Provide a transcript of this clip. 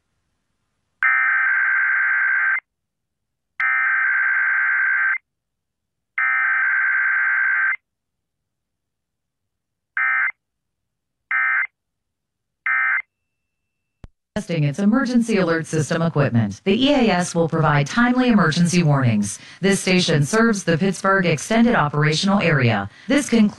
testing its emergency alert system equipment. The EAS will provide timely emergency warnings. This station serves the Pittsburgh Extended Operational Area. This